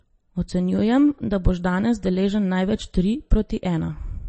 Ocenjujem, da boš danes deležen največ tri proti ena.